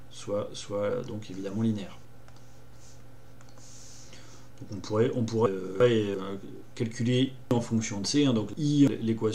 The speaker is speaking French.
soit, soit donc évidemment linéaire. Donc on pourrait, on pourrait euh, calculer i en fonction de c, hein, donc l'équation